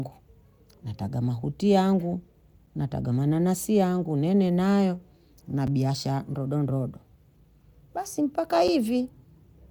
nataga mahuti yangu, nataga mananasi yangu nene nnayo na biashaya ndodondodo, basi mpaka hivi,